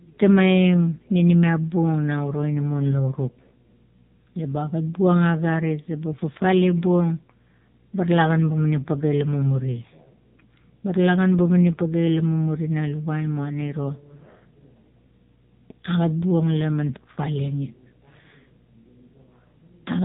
temaieng ninimiap bung nau uro inamon laurup. Leba agat bung agarit, eba fafale bung, ba rala gan bumaning pageai la muri. Ba rala gan bumaning pagea i la muri na luvuan muana iro agat buong la mman fafaleeag it. Agat